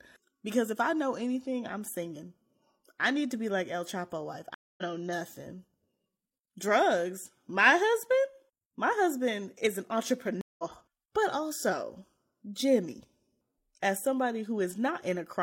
Because if I know anything, I'm singing. I need to be like El Chapo wife. know nothing. Drugs. My husband? My husband is an entrepreneur, but also Jimmy. As somebody who is not in a crime